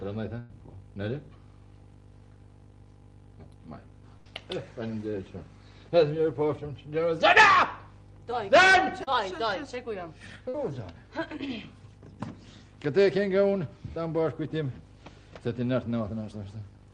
13, he? Nëllë? Pëndeshëm. Hëzë mjërë pofëm që njërë... Zëna! Doj, doj, doj, qeku jam. U, zëna. Këte e kënë nga unë, ta më bashkë kujtim, se ti nërtë në atën ashtë ashtë.